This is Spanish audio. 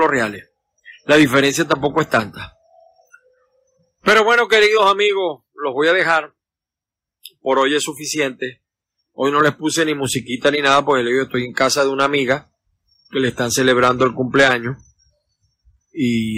los reales. La diferencia tampoco es tanta. Pero bueno, queridos amigos, los voy a dejar. Por hoy es suficiente. Hoy no les puse ni musiquita ni nada, porque yo estoy en casa de una amiga que le están celebrando el cumpleaños y